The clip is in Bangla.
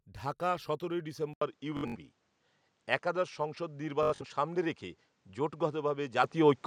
ঢাকা, সতেরোই ডিসেম্বর ইউএনবি, একাদশ সংসদ নির্বাচন সামনে রেখে জোটগতভাবে জাতীয়